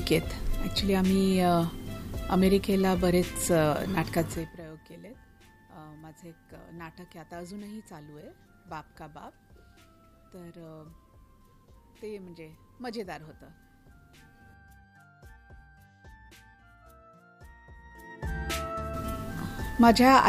actually आम्ही अमेरिकेला बरेच नाटकाचे प्रयोग केलेत माझं एक नाटक आता अजूनही चालू आहे बाप का बाप तर ते म्हणजे मजेदार होतं माझ्या